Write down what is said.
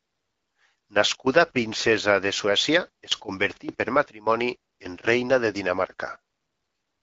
Nascuda princesa de Suècia es convertí per matrimoni en reina de Dinamarca.